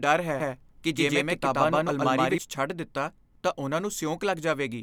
ਡਰ ਹੈ ਕਿ ਜੇ ਮੈਂ ਕਿਤਾਬਾਂ ਨੂੰ ਅਲਮਾਰੀ ਵਿੱਚ ਛੱਡ ਦਿੱਤਾ, ਤਾਂ ਉਹਨਾਂ ਨੂੰ ਸੀਊਂਕ ਲੱਗ ਜਾਵੇਗੀ ।